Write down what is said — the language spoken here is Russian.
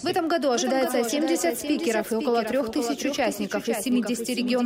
В этом году ожидается 70 спикеров и около 3000 участников из 70 регионов